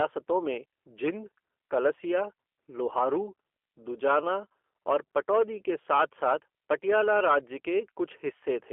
रियासतों में जींद, कलसिया, लोहारू, दुजाना और पटौदी के साथ साथ पटियाला राज्य के कुछ हिस्से